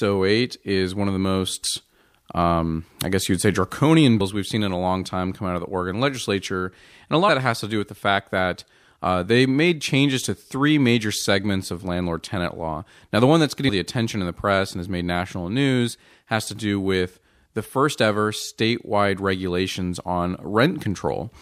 608 is one of the most, um, I guess you'd say, draconian bills we've seen in a long time come out of the Oregon legislature. And a lot that has to do with the fact that uh, they made changes to three major segments of landlord tenant law. Now, the one that's getting the attention in the press and has made national news has to do with the first ever statewide regulations on rent control.